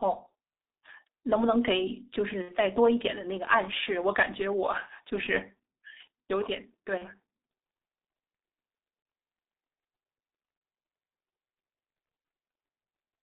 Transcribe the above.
哦，能不能给就是再多一点的那个暗示？我感觉我就是有点对。